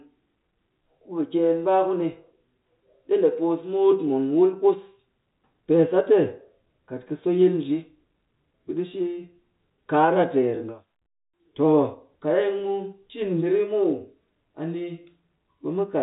ku kɨkyeen mbaa ku ni. Ɗi le puus muut mun wul kus. Pee satte, kat ka so yil nji, ɓe ɗi shi kaara teer nga. Toh, kat ɗeng mu cin ndiri muw, a ni ɓe mu kat